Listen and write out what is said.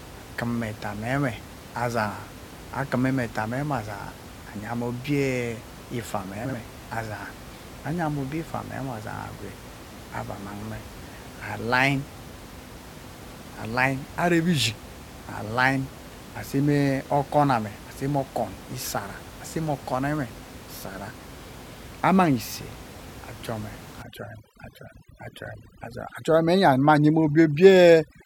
Akume etame-me asaha, akimime etameme azaha, ayanme obie-eh ifa-meme azagha anya-me obie ifa me-me asagha agwe avai mmang me abure arep ishik ahine aseme okon o-me-aseme okon esara asai me okonewe isara anurang isei ajo-me ajoi-me ajoi-me ajoime, ajoime anume nyee me obie-obie